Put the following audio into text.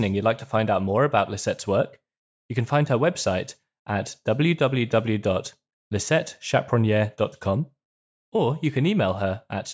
you'd like to find out more about Lysette's work, you can find her website at www.lysettechaproniere.com or you can email her at